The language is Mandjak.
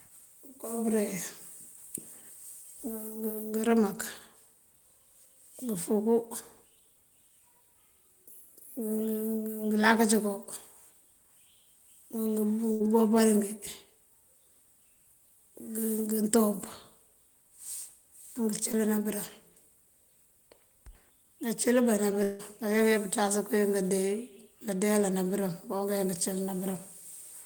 Ngënko bëreŋ: ngërëmak, ngëfuugú, ngëlakëcë book, ngëbopalëngí, ngëntump ajo ngëncilëna bërëmb. Ngaancílënáa ná bërëm aja ngëroŋ ngëya këya pëënţas koowii ngëndee. Báandeela na barëmb kooŋun ngáajá ngëcilëna bërëmb.